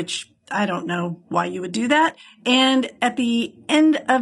which I don't know why you would do that. And at the end of